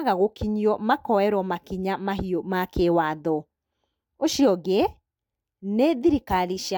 gũkinyio makoerwo makinya mahiũ ma kĩwatho. Ũcio ũngĩ nĩ thirikari cia